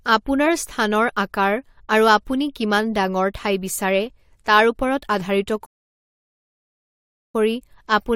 আপোনাৰ স্থানৰ আকাৰ আৰু আপুনি কিমান ডাঙৰ ঠাই বিচাৰে তাৰ ওপৰত আধাৰিত কৰি